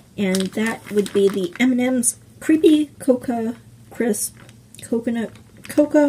and that would be the M&M's Creepy Coca Crisp Coconut Coca